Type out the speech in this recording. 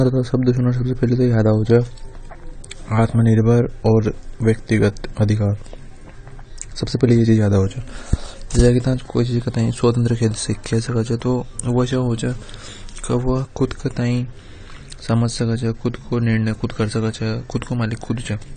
शब्द सुनकर सबसे पहली तो या याद आवे की स्वतंत्र आत्मनिर्भर व्यक्तिगत अधिकार सबसे पहली या चीज याद आवे च जैसे कि था स्वतंत्र ये समझ सके से खुद का मालिक खुद च खुद को समझ सके च